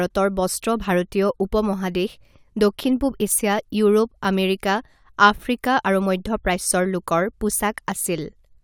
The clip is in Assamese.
ভাৰতৰ বস্ত্ৰ ভাৰতীয় উপমহাদেশ দক্ষিণ পূব এছিয়া ইউৰোপ আমেৰিকা আফ্ৰিকা আৰু মধ্য প্ৰাচ্যৰ লোকৰ পোছাক আছিল।